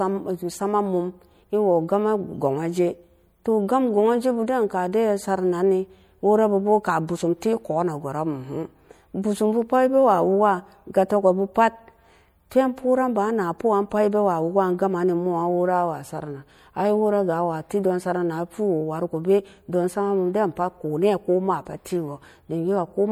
same woo sama mum e woo gam mee gon jee toh gam go'an jee toh gam go'aajee bu den e ma saren nan-ni wora bu boo ka busum tee coo nee gora em-em, bosum bu pat e bee wa woo kan ga'atuka bu pat pen-pooren ba pat e be wa wokan gam ban woo be wa saren nan an wora ga a wa tit don saran na'a poo woo wariko bee dem sama. mum den ma ko be nee bu tee gu dem gee ga ko